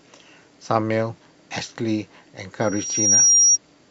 Samir Ashley and